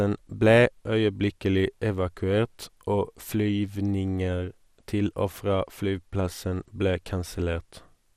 ble øyeblikkelig evakuert, og flyvninger til og fra flyplassen ble kansellert.